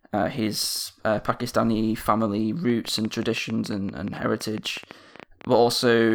uh, his uh, Pakistani family roots and traditions and, and heritage but also